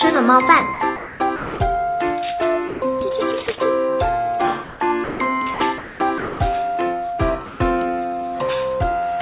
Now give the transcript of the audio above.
的猫饭。